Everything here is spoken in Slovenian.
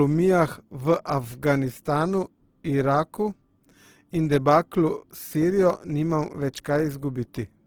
polomijah v Afganistanu, Iraku in debaklu s Sirijo nima več kaj izgubiti.